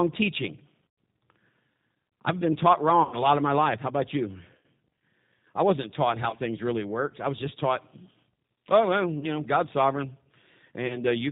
teaching. I've been taught wrong lot of my life. How about you? I wasn't taught how things really worked. I was just taught, oh, well, you know, God's sovereign, and uh, you